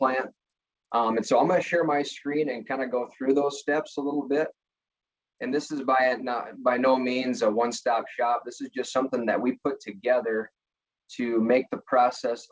plant um, and so I'm going to share my screen and kind of go through those steps a little bit and this is by a, not by no means a one-stop shop. This is just something that we put together to make the process